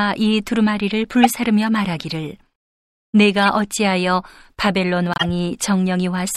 이 두루마리를 불사르며 말하기를 내가 어찌하여 바벨론 왕이 정령이 와서